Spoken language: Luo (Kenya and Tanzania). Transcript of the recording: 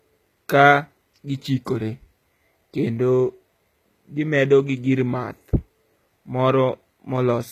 ka gichikore, kendo gimedo gi gir math moro molosi